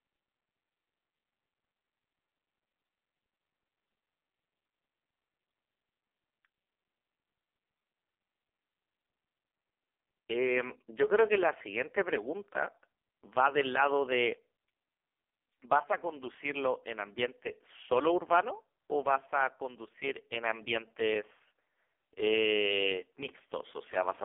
Em, yo creo que la siguiente pregunta va del lado de, ¿vas a conducirlo en ambiente solo urbano o vas a conducir en ambientes eh, mixtos? O sea, ¿vas a